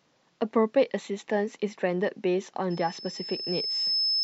appropriate assistance is rendered based on their specific needs